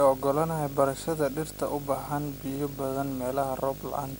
ogolaanaya beerashada dhirta u baahan biyo badan meelaha roob la'aanta